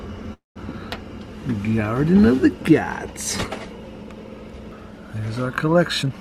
Garden of the Gods there's our collection